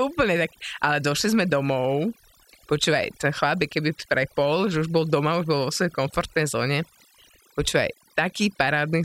úplne tak. Ale došli sme domov, počúvaj, ten chlap keby prepol, že už bol doma, už bol vo svojej komfortnej zóne, počúvaj, taký parádny